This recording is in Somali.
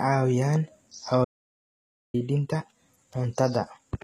caawiyaan xoojinta kaydinta cuntada.